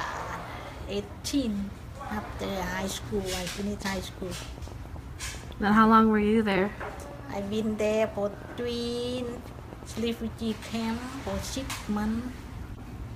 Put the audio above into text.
uh, 18 after high school. I finished high school. Then how long were you there? I've been there for three refugee camp for six months.